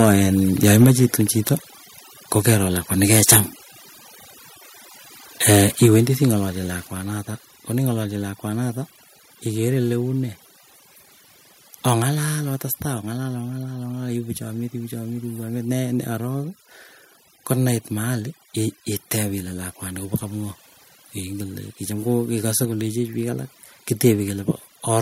nepoen yaimeche iun chito kokero lakwa nekecham. iwendii sing'alalchi lakwanatak koneng'alalchi lakwanatok ikere ilee unee. Ong'alal otestai ong'alal ong'alal ong'alal iipu chamyet iipu chamyet ne ne arok konait mahali itep ile lakwani kopa kapng'o. ingen le kicham koo kekase kolechech piik alak kitepe kele po oor